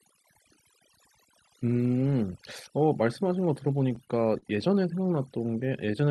음, 어, 말씀하신 거 들어보니까 예전에 생각났던 게, 예전에